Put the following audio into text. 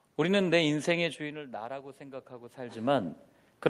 우리는 내 인생의 주인을 나라고 생각하고 살지만,